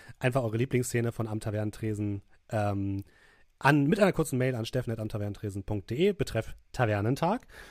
Einfach eure Lieblingsszene von Am Tavernentresen ähm, an, mit einer kurzen Mail an steffen.amtavernentresen.de betreff Tavernentag